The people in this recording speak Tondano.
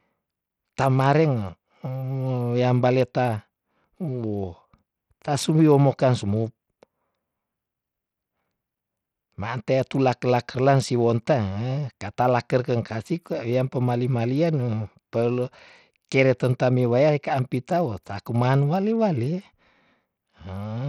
tamareng yambalio ta wuwu tasu mio mokan sumop, maante tula kela kerlang siwonte katala kerkeng kasih kwa wiam pemali malian pele kele tentami waya ka ampi tau ta kuman wali wali,